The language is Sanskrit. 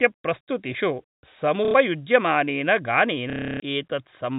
नृत्यप्रस्तुतिषु समुपयुज्यमानेन गानेन एतत्